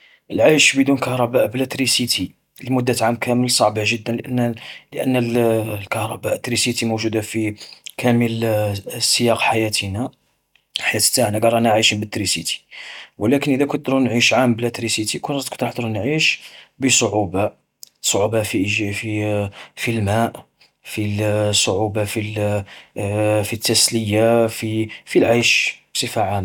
العيش بدون كهرباء بلا تريسيتي لمدة عام كامل صعبة جدا، لأن الكهرباء تريسيتي موجودة في كامل سياق حياتنا، الحياة تاعنا قاع رانا عايشين بالتريسيتي. ولكن إذا كنت دور نعيش عام بلا تريسيتي، كنت رح دور نعيش بصعوبة، صعوبة في ايج في الماء في صعوبة في في التسلية في العيش، بصفة